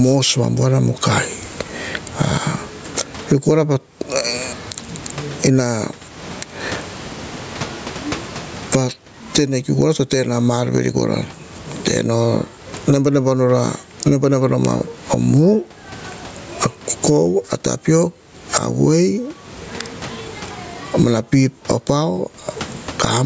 mos va buar mukai. Vei kora, ina pa tene kiu, to tena ma ar vero kora, nebaneba nor omu, kokou, tapiok, a voi, mama pao,